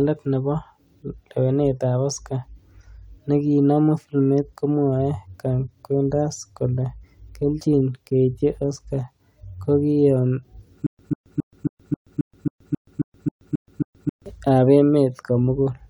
nebo lewenetab Oscar's, nekinomu filimit, komwae Kang Quintus kole kelchin keityi Oscar kokiyomeibkonde ab emet komugul.